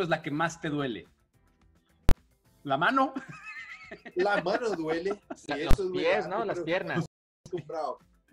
es la que más te duele? ¿La mano? La mano duele. Sí, eso duele, pies, ¿no? Las piernas.